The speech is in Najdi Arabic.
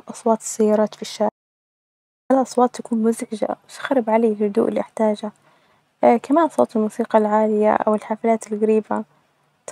أصوات السيارات في الشارع ،هالأصوات تكون مزعجة ،وتخرب علي الهدوء اللي أحتاجه ، كمان صوت الموسيقى العالية أو الحفلات الجريبة